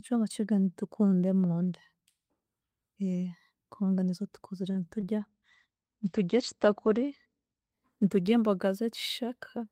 Itwe Abakiga nitukunda emondi kubanga nizo tukuzire tudya, nitudya ekitakuri, nitudya emboga z'ekishaka